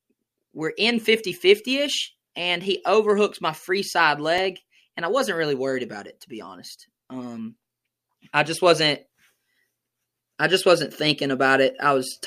we're in 50 50 ish, and he overhooks my free side leg. And I wasn't really worried about it, to be honest. Um, I just wasn't I just wasn't thinking about it. I was